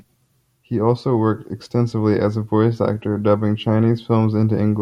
He also worked extensively as a voice actor, dubbing Chinese films into